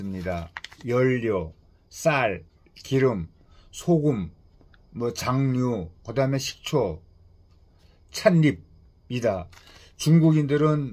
있습니다. 연료, 쌀, 기름, 소금, 뭐 장류, 그 다음에 식초, 찬립이다 중국인들은